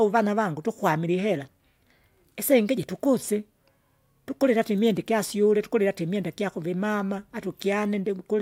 au avana vangu tukwamile ihera, isenga iji tukuse, tukule lati imwenda igyasyule, tukule lati imwenda gyakuvimama ati ukyane ndinkulile.